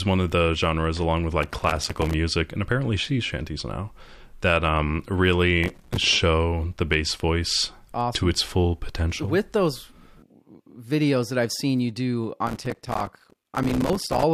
one of the genres, along with like classical music and apparently she's shanties now, that um, really show the bass voice awesome. to its full potential. With those videos that I've seen you do on TikTok, I mean, most all